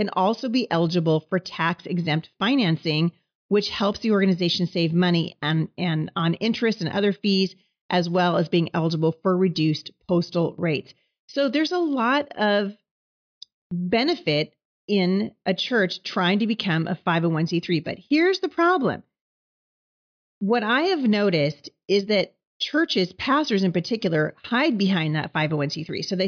can also be eligible for tax exempt financing, which helps the organization save money and, and on interest and other fees, as well as being eligible for reduced postal rates. So there's a lot of benefit in a church trying to become a 501c3. But here's the problem what I have noticed is that churches, pastors in particular, hide behind that 501c3. So they